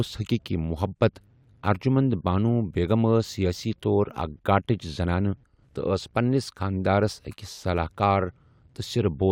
اوس حٔقیٖقی محبت، ارجُمنٛد بانو بیگم ٲس سِیٲسی طور اَکھ گاٹٕج زنان تہٕ ٲس پنٛنِس خانٛدارس أکِس صلاح کار تہٕ سِر بوج